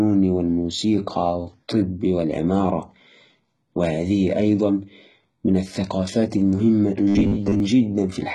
المكتوبة تعتمد